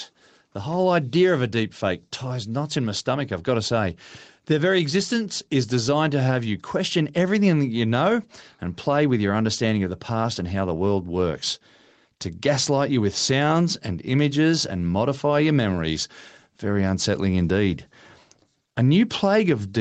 The whole idea of a deep fake ties knots in my stomach, I've got to say. Their very existence is designed to have you question everything that you know and play with your understanding of the past and how the world works. To gaslight you with sounds and images and modify your memories. Very unsettling indeed. A new plague of